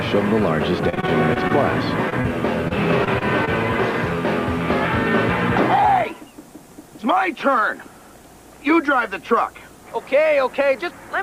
of the largest engine in its class. Hey! It's my turn! You drive the truck. Okay, okay, just let